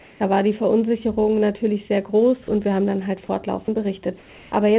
da war die Verunsicherung natürlich sehr groß und wir haben dann halt fortlaufend berichtet. Aber